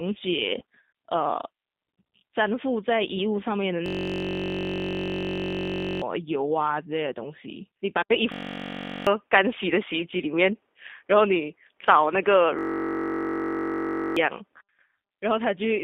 解。呃，粘附在衣物上面的那么油啊之类的东西，你把那个衣服个干洗的洗衣机里面，然后你倒那个溶样，然后它就